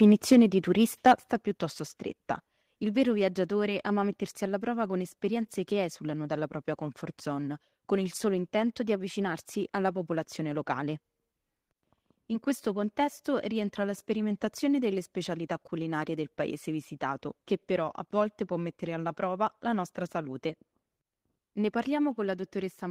definizione di turista sta piuttosto stretta. Il vero viaggiatore ama mettersi alla prova con esperienze che esulano dalla propria comfort zone, con il solo intento di avvicinarsi alla popolazione locale. In questo contesto rientra la sperimentazione delle specialità culinarie del paese visitato, che però a volte può mettere alla prova la nostra salute, ne parliamo con la dottoressa